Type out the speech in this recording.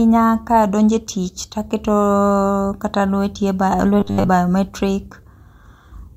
ahinya kadojo e tich to aketo lweta e biometrik